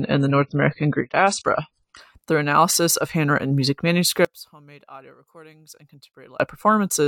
in the North American Greek diaspora. Through analysis of handwritten music manuscripts, homemade audio recordings, and contemporary live performances,